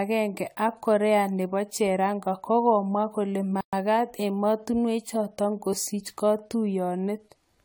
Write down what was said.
kibagenge ak Korea nepo cherongo kogamwa kole magat enemotinwek chotok kosiich kutyonet